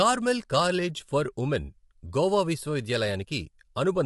Carmel college for women Goa విశ్వవిద్యాలయానికి